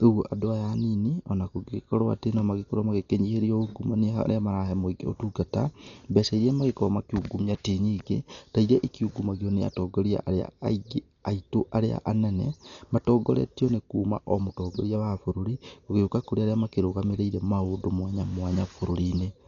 Koguo andũ aya anini ona kũngĩgĩkorwo atĩ no magĩkorwo magĩkĩnyihĩrio ungumania harĩa marahe mũingĩ ũtungata, mbeca iria mangĩ gĩkoragwo makiungumia ti nyingĩ ta iria ĩkiungumagio nĩ atongoria arĩa aingĩ aitũ arĩa anene matongoretio nĩ kuma o mũtongoria wa bũrũri gũgĩũka kũrĩ arĩa makĩrũgamĩrĩire maũndũ mwanya mwanya bũrũri-inĩ.